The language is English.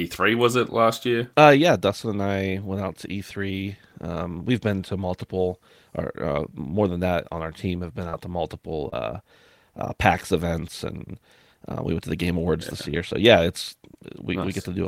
E3. Was it last year? Uh, yeah, Dustin and I went out to E3. Um, we've been to multiple, or uh, more than that, on our team have been out to multiple uh, uh PAX events, and uh, we went to the Game Awards yeah. this year. So yeah, it's we, nice. we get to do a